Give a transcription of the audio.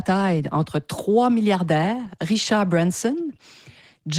bataille entre trois milliardaires, Richard Branson,